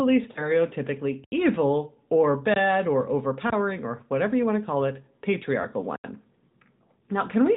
stereotypically evil, or bad, or overpowering, or whatever you want to call it, patriarchal one. Now, can we